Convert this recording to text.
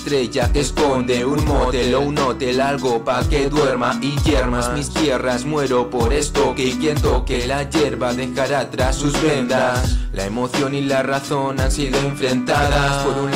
estrella que esconde un motel o un hotel Algo pa' que duerma y yermas mis tierras Muero por esto que quien que la hierba dejará atrás sus vendas La emoción y la razón han sido enfrentadas Por un